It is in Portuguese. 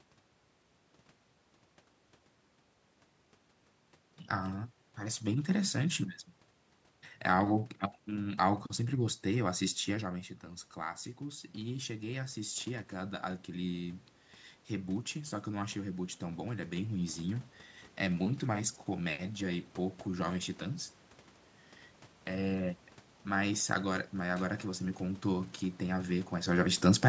Ah, parece bem interessante mesmo. É algo, é um- algo que eu sempre gostei. Eu assistia Jovens Titãs clássicos e cheguei a assistir aquela, aquele reboot, só que eu não achei o reboot tão bom, ele é bem ruinzinho. É muito mais comédia e pouco Jovens Titãs. Mas agora, mas agora que você me contou que tem a ver com essa Jovem Titãs, parece